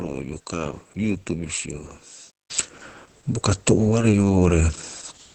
iokaa youth bisio, bo kato'ooarei oo'ore